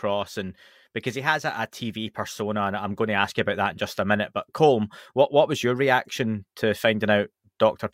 across and because he has a, a, TV persona and I'm going to ask you about that in just a minute. But Colm, what, what was your reaction to finding out Dr.